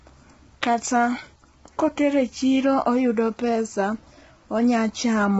Kata kotere chiro oyudo pesa onya chamo